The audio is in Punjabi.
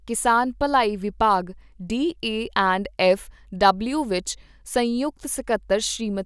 ਕਿਸਾਨ ਭਲਾਈ ਵਿਭਾਗ D A and F W ਵਿੱਚ ਸੰਯੁਕਤ ਸਕੱਤਰ ਸ਼੍ਰੀਮਤੀ